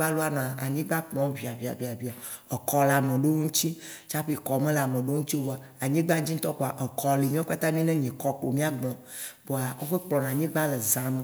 gbalo anɔ anyigbã kplɔm ʋia ʋia ʋia ʋia o. Ekɔ le ameɖewo ŋti tsaƒe kɔ mele ameɖewo ŋti o, vɔa anyigbã dzi ŋtɔ kpoa ekɔ li, mìakpata mì ne nyi kɔ kpo mìagblɔ. Vɔa wo me kplɔna anyigbã le zã me